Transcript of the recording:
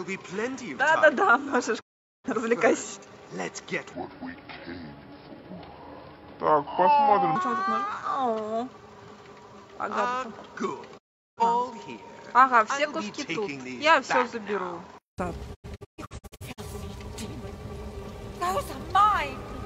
Да-да-да, можешь, развлекайся. Так, посмотрим, что мы тут можем. А, а, ага. ага, все куски тут. Я все заберу назад.